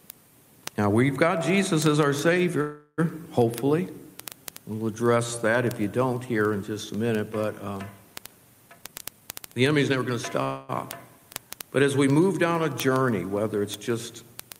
Now, we've got Jesus as our Savior, hopefully. We'll address that if you don't here in just a minute, but um, the enemy's never going to stop. But as we move down a journey, whether it's just only